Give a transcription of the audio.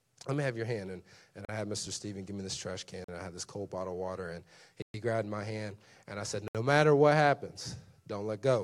let me have your hand. And, and I had Mr. Steven give me this trash can. I had this cold bottle of water. And he grabbed my hand. And I said, No matter what happens, don't let go.